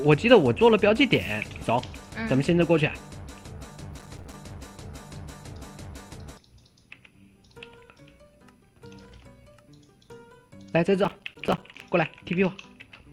我记得我做了标记点，走，咱们现在过去。来，在这，走，过来，踢 p 我，